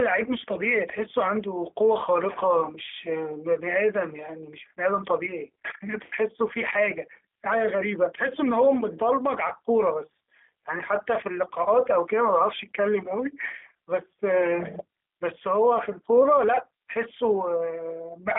اللعيب مش طبيعي تحسه عنده قوة خارقة مش بني آدم يعني مش بني آدم طبيعي تحسه في حاجة في حاجة غريبة تحسه إن هو متبرمج على الكورة بس يعني حتى في اللقاءات أو كده ما بيعرفش يتكلم أوي بس بس هو في الكورة لا تحسه آه،